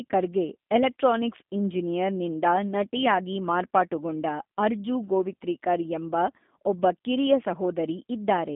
Electronics engineer ನಿಂದ ನಟಿಯಾಗಿ ಮಾರ್ಪಾಟುಗೊಂಡ ಅರ್ಜೂ ಗೋವಿತ್ರಿಕರ್ ಎಂಬ ಒಬ್ಬ ಕಿರಿಯ ಸಹೋದರಿ ಇದ್ದಾರೆ.